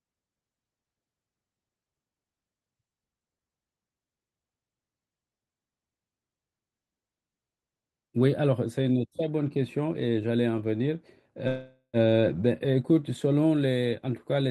Oui, alors c'est une très bonne question et j'allais en venir. Euh, ben, écoute, selon les, en tout cas les